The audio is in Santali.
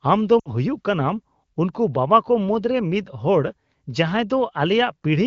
ᱟᱢ ᱫᱚᱢ ᱦᱩᱭᱩᱜ ᱠᱟᱱᱟᱢ ᱩᱱᱠᱩ ᱵᱟᱵᱟ ᱠᱚ ᱢᱩᱫᱽᱨᱮ ᱢᱤᱫ ᱦᱚᱲ ᱡᱟᱦᱟᱸᱭ ᱫᱚ ᱟᱞᱮᱭᱟᱜ ᱯᱤᱲᱦᱤ